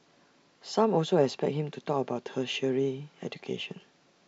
some also expect him to talk about tertiary education